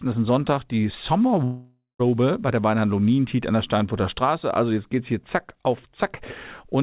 ist ein Sonntag die Summer Probe bei der Weinhandlung Nientiet an der Steinfurter Straße. Also jetzt geht es hier zack auf zack